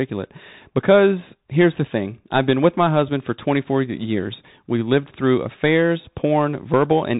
articulate. Because here's the thing I've been with my husband for 24 years. We lived through affairs, porn, verbal, and